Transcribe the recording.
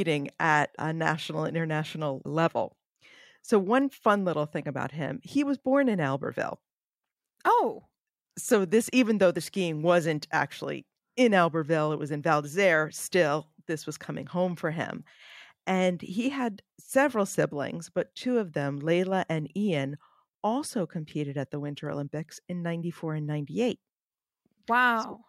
at a national, international level. So, one fun little thing about him, he was born in Albertville. Oh, so this, even though the skiing wasn't actually in Albertville, it was in Val d'Isere, still, this was coming home for him. And he had several siblings, but two of them, Leila and Ian, also competed at the Winter Olympics in 94 and 98. Wow. So